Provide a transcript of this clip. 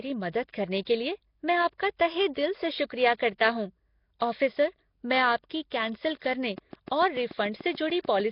मदद करने के लिए, मैं आपका तहेदिल से शुक्रिया करता हूँ, ऑफिसर, मैं आपकी कैंसल करने और रिफंड से जुड़ी पॉलिसी